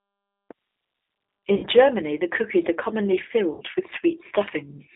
In Germany, the cookies are commonly filled with sweet stuffings.